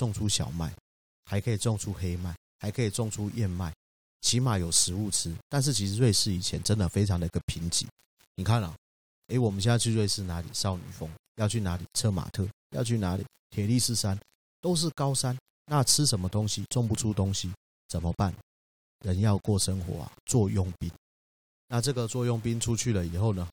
种出小麦，还可以种出黑麦，还可以种出燕麦，起码有食物吃。但是其实瑞士以前真的非常的一个贫瘠。你看啊，诶，我们现在去瑞士哪里？少女峰要去哪里？策马特要去哪里？铁力士山？都是高山，那吃什么东西？种不出东西，怎么办？人要过生活啊，做佣兵。那这个做佣兵出去了以后呢，